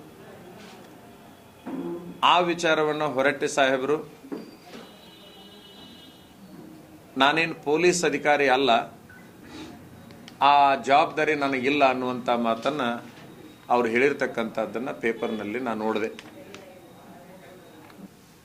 ಆ ವಿಚಾರವನ್ನು ಹೊರಟ್ಟಿ ಸಾಹೇಬರು ನಾನೇನು ಪೊಲೀಸ್ ಅಧಿಕಾರಿ ಅಲ್ಲ ಆ ಜವಾಬ್ದಾರಿ ನನಗಿಲ್ಲ ಅನ್ನುವಂಥ ಮಾತನ್ನು ಅವರು ಹೇಳಿರ್ತಕ್ಕಂಥದ್ದನ್ನು ಪೇಪರ್ನಲ್ಲಿ ನಾನು ನೋಡಿದೆ